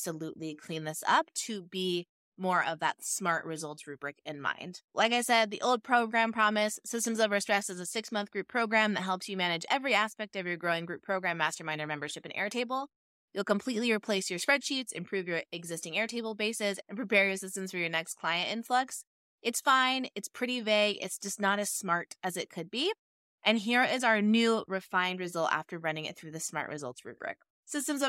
absolutely clean this up to be more of that smart results rubric in mind. Like I said, the old program promise, Systems Over Stress is a six month group program that helps you manage every aspect of your growing group program, mastermind, or membership in Airtable. You'll completely replace your spreadsheets, improve your existing Airtable bases, and prepare your systems for your next client influx. It's fine, it's pretty vague, it's just not as smart as it could be. And here is our new refined result after running it through the smart results rubric. Systems